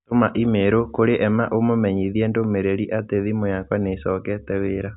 Tũma i-mīrū kũrĩ Emma ũmũmenyithie ndũmĩrĩri atĩ thimũ yakwa nĩ ĩcokete wira